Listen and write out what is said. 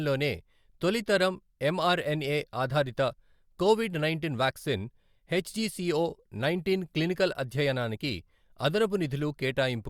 తొలి తరం mRNA ఆధారిత covid nineteen vaccine HGCO nineteen clinical అధ్యయనానికి అదనపు నిధులు కేటాయింపుకు